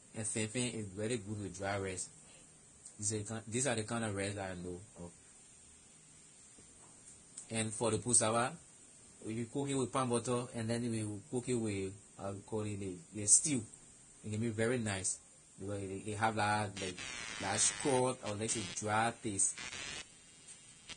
and fanfan is really good with dry rice thes- these are the kind na rice la I know of and for ley pusawa when you cook it with palm butter and then when you cook it with how you call ley ley stew a can be very nice because ley can make it have that like strong or let say dry taste.